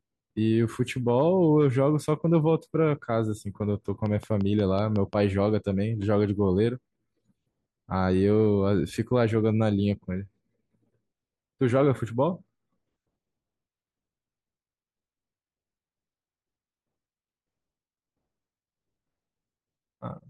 E o futebol eu jogo só quando eu volto pra casa, assim, quando eu tô com a minha família lá. Meu pai joga também, ele joga de goleiro. Aí eu ah, fico lá jogando na linha com ele. Tu joga futebol? Ah,